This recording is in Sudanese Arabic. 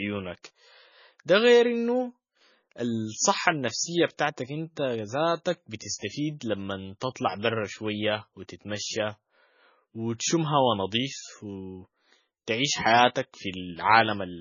عيونك، ده غير أنو الصحة النفسية بتاعتك أنت ذاتك بتستفيد لما تطلع برا شوية و تتمشى و تشم هوا نظيف و تعيش حياتك في العالم